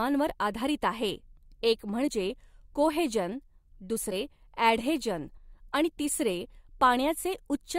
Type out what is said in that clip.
आधारित आहे एक म्हणजे कोहेजन दुसरे ॲढेजन आणि तिसरे पाण्याचे उच्च